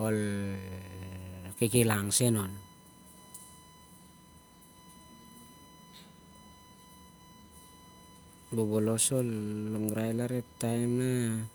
o-ol- kikilang sen- on. Bobolos ol longrai larep taem nah,